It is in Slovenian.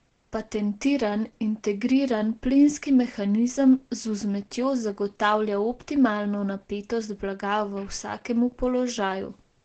Patentiran, integriran plinski mehanizem z vzmetjo zagotavlja optimalno napetost blaga v vsakem položaju.